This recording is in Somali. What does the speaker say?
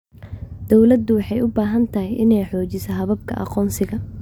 Dawladdu waxay u baahan tahay inay xoojiso hababka aqoonsiga.